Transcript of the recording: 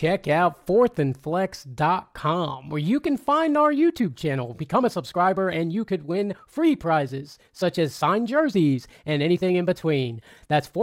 check out fourthandflex.com where you can find our YouTube channel, become a subscriber, and you could win free prizes such as signed jerseys and anything in between. That's